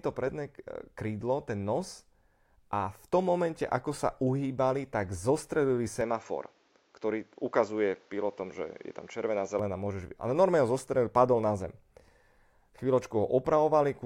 to predné krídlo, ten nos a v tom momente, ako sa uhýbali, tak zostrelili semafor ktorý ukazuje pilotom, že je tam červená, zelená, môžeš... Ale normálne zostrel, padol na zem. Chvíľočku ho opravovali,